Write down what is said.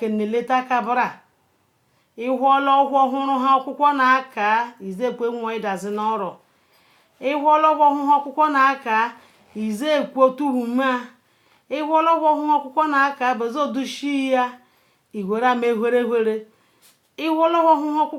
nu latal aker bra ihor iyo han nhan okuku nakia ihor ihurn nhan nakia ihor ihurun nhan okuku naka izen kwe adazorunu oro ihorlo hor izen kwe tuwhoma ihor iohor make be izen dosi igurou tuwnoman ihorlohor ihan nhan okuku